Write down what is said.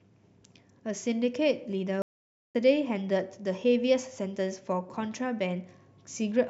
a syndicate leader yesterday handed the heaviest sentence for contraband cigarette